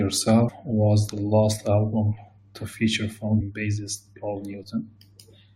Yourself" was the last album to feature founding bassist Paul Newton.